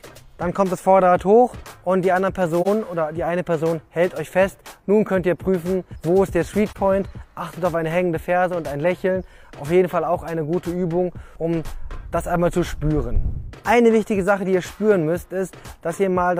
Dann kommt das Vorderrad hoch und die andere Person oder die eine Person hält euch fest. Nun könnt ihr prüfen, wo ist der Sweet Point. Achtet auf eine hängende Ferse und ein Lächeln. Auf jeden Fall auch eine gute Übung, um das einmal zu spüren. Eine wichtige Sache, die ihr spüren müsst, ist, dass ihr mal